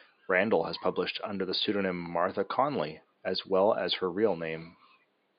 Randall has published under the pseudonym Martha Conley as well as her real name.